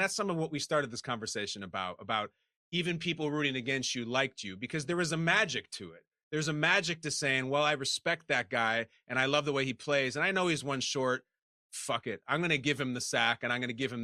that's some of what we started this conversation about, about even people rooting against you liked you because there was a magic to it. There's a magic to saying, well, I respect that guy and I love the way he plays. And I know he's one short. Fuck it. I'm going to give him the sack and I'm going to give him